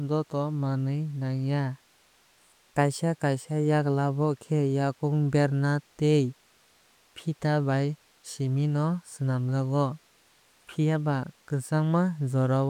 joto manwi nang ya. Kaaisa kaaisa yaklap bo khe yakung berama tei feeta bai siming no swnamjago. Phiaba kwchangma jora